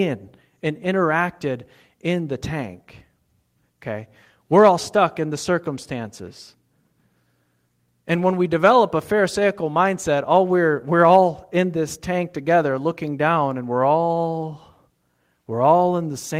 in and interacted in the tank. Okay? We're all stuck in the circumstances. And when we develop a Pharisaical mindset, all we're, we're all in this tank together looking down and we're all we're all in the